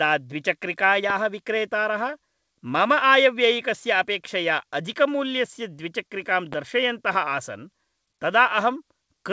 यदा द्विचक्रिकायाः विक्रेतारः मम आयव्ययिकस्य अपेक्षया अधिकमूल्यस्य द्विचक्रिकां दर्शयन्तः आसन् तदा अहं